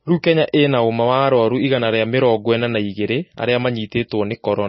Rĩu Kenya ĩna ũma wa arũaru igana rĩa mĩrongo ina na igiri arĩa manyitituo nĩ Corona